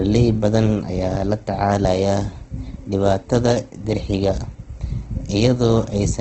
Beeraley badan ayaa la tacaalaya dhibaatada dirxiga iyadoo aysan